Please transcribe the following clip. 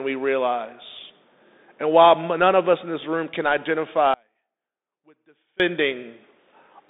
we realize. And while none of us in this room can identify defending